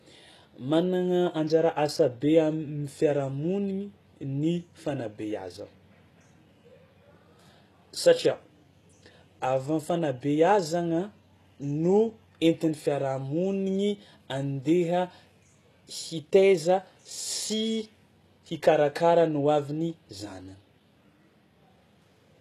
Managna anjara asa be am'firahamonigny ny fanabeazagna, satria avy am'fanabeazagna no entin'ny fiarahamonigny andeha hitaiza sy hikarakara ny ho avin'ny zanany.